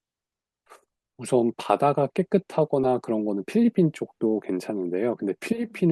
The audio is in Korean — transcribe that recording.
우선 바다가 깨끗하거나 그런 거는 필리핀 쪽도 괜찮은데요. 근데 필리핀은